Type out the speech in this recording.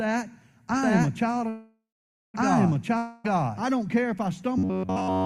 that. I am a child of God. I don't care if I stumble and fall and miss it.